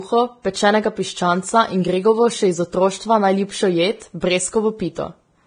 pečenega piščanca in Gregovo še iz otroštva najljubšo jed, breskovo pito.